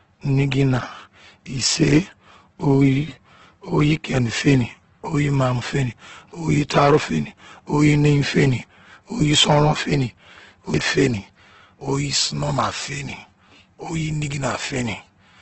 nigina, ise, oyi, oyi keni-feni, oyi maamo-feni, oyi taarụ feni, oyi nein-feni, oyi sọnrọn-feni, oyi sindiye-feni, oyi sọnọma-feni, oyi nigina-feni,